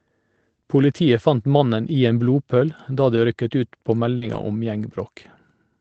Politiet fant mannen i en blodpøl da de rykket ut på meldinga om gjeng-bråk.